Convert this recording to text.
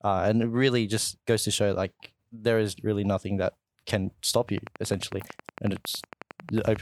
uh, and it really just goes to show like there is really nothing that can stop you essentially, and it's open